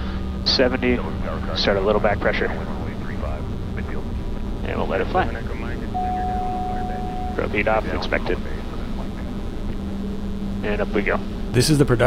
70. Start a little back pressure. And we'll let it fly. Probe heat off, expected. And up we go. This is the production